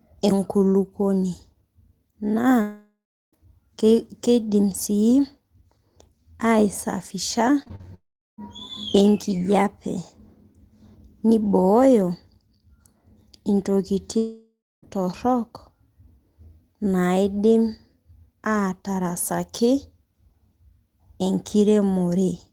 enkulukuoni naa keidim sii aisafisha enkijiape nibooyo intokitin torrok naidim aatarasaki enkiremore